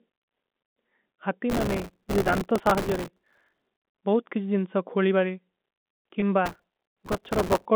ହାତିମାନେ ନିଜଵଧାନ୍ତର ସାହଜରେ ବହୁତ। କିଚୀ ଜିନସା ଖୋଲୀ ଵାରେ କିମବା ଗଚ୍ଚର ବକଲୋ